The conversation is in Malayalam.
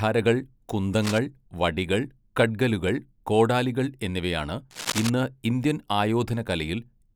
കഠാരകൾ, കുന്തങ്ങൾ, വടികൾ, കഡ്ഗലുകൾ, കോടാലികൾ എന്നിവയാണ് ഇന്ന് ഇന്ത്യൻ ആയോധനകലയിൽ